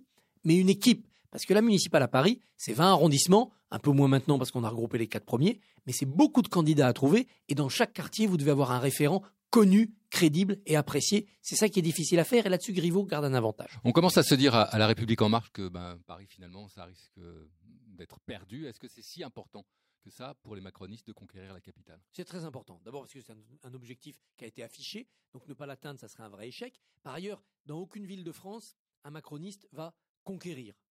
mais une équipe parce que la municipale à Paris, c'est 20 arrondissements, un peu moins maintenant parce qu'on a regroupé les quatre premiers, mais c'est beaucoup de candidats à trouver. Et dans chaque quartier, vous devez avoir un référent connu, crédible et apprécié. C'est ça qui est difficile à faire et là-dessus, Griveaux garde un avantage. On commence à se dire à, La République En Marche que ben, Paris, finalement, ça risque euh, d'être perdu. Est-ce que c'est si important que ça pour les macronistes de conquérir la capitale C'est très important. D'abord parce que c'est un, objectif qui a été affiché, donc ne pas l'atteindre, ça serait un vrai échec. Par ailleurs, dans aucune ville de France, un macroniste va conquérir